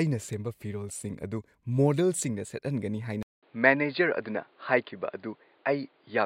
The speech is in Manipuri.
ꯑꯩꯅ ꯁꯦꯝꯕ ꯐꯤꯔꯣꯜꯁꯤꯡ ꯑꯗꯨ ꯃꯣꯗꯦꯜꯁꯤꯡꯗ ꯁꯦꯠꯍꯟꯒꯅꯤ ꯍꯥꯏꯅ ꯃꯦꯅꯦꯖꯔ ꯑꯗꯨ ꯍꯥꯏꯈꯤꯕ ꯑꯗꯨꯗ ꯑꯩ